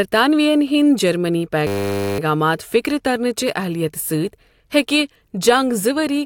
برطانویَن ہٕنٛد جرمٕنی ییغامات فِكرِ ترنٕچہِ اہلیتہٕ سۭتۍ ہیكہے جنگ زٕ ؤرۍ